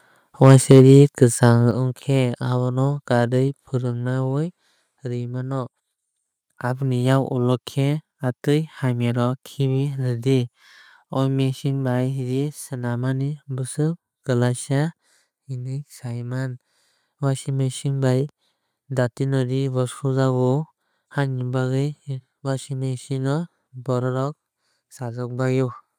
Waisa ree kwchuwng onkhe abono kariui fwranui rui mano. Aboni yak ulo khe tui hamya no khibi rwdi. O machine bai ree sunani bwswk kwlaisa hunui sai maan. Washing machine bai daati no ree bo sujago. Haini bagwui washing mnachine o borok rok chaajabai o.